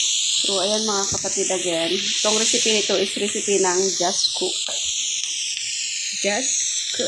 So, ayan mga kapatid again. Itong recipe nito is recipe ng Just Cook. Just